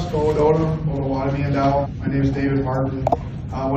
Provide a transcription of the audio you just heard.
Cole Odom, and Dow. My name is David Martin. Uh, what